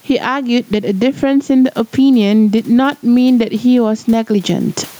he argued that a difference in the opinion did not mean that he was negligent